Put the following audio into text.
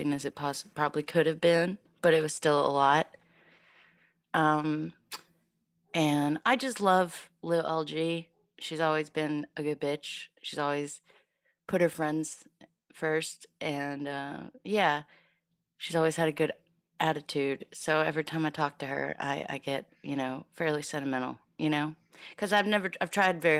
as it poss- probably could have been, but it was still a lot. Um, and I just love Lil LG she's always been a good bitch. She's always put her friends first. And uh, yeah, she's always had a good attitude. So every time I talk to her, I, I get, you know, fairly sentimental, you know? Because I've never, I've tried very